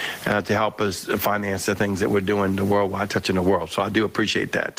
uh, to help us finance the things that we're doing the worldwide, touching the world. So I do appreciate that.